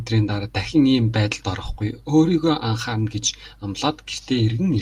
өдрийн дараа дахин ийм байдалд орохгүй, өөрийгөө анхаарна гэж амлаад гэртээ эргэн